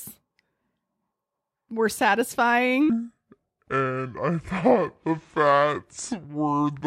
were satisfying and I thought the fats were the